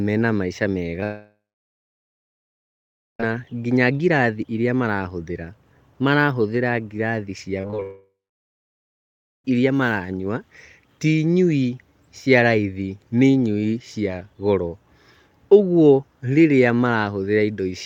mena maica mega nginya ngirathi iria marahũthĩra, marahũthĩra ngirathi cia goro, iria maranyua ti inyui cia raithi nĩ inyui cia goro. Ũguo rĩrĩa marahũthĩra indo ici,